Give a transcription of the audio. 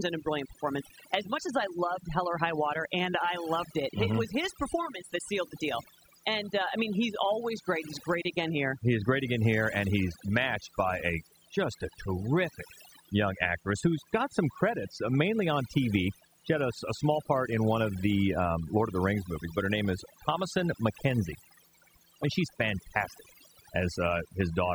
in a brilliant performance. As much as I loved Hell or High Water, and I loved it, mm-hmm. it was his performance that sealed the deal. And uh, I mean, he's always great. He's great again here. He is great again here, and he's matched by a just a terrific young actress who's got some credits, uh, mainly on TV. She had a, a small part in one of the um, Lord of the Rings movies, but her name is Thomasin McKenzie, and she's fantastic as uh, his daughter.